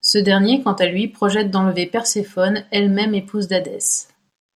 Ce dernier quant à lui projette d'enlever Perséphone elle-même, épouse d'Hadès.